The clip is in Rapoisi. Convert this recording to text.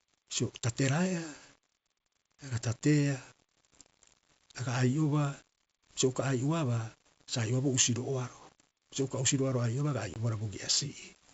bisio tareraeaa aga tateea, aga ai'obaa. Bisio uka ai'oabaa sa ai'oaboo usiro'oaro, bisio uka usiro'oaro ai'oabaa aga ai'obohara bogi'asi'ii.